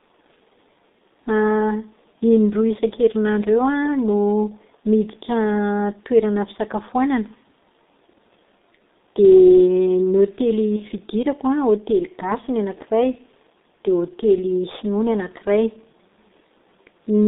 Indroa isan-kerinandro eo aho an no miditra toerana fisakafoanana. Dia ny hotely fidirako an, hotely gasy ny anakiray, dia hotely sinoa ny anakiray.